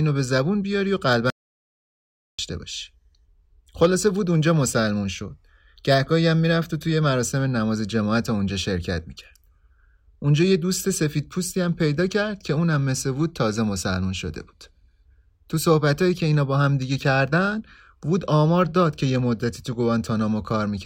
اینو به زبون بیاری و قلبا داشته باشی خلاصه بود اونجا مسلمون شد گهگاهی هم میرفت و توی مراسم نماز جماعت اونجا شرکت میکرد اونجا یه دوست سفید پوستی هم پیدا کرد که اونم مثل وود تازه مسلمون شده بود تو صحبتهایی که اینا با هم دیگه کردن وود آمار داد که یه مدتی تو گوانتانامو کار